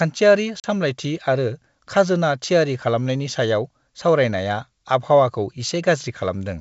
रांखान्थियारि सामलायथि आरो खाजोना थियारि खालामनायनि सायाव सावरायनाया आबहावाखौ एसे गाज्रि खालामदों।